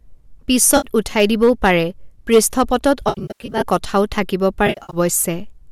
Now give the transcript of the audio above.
পিছত উঠাই দিবও পাৰে পৃষ্ঠপটত অন্য কিবা কথাও থাকিব পাৰে অৱশ্যে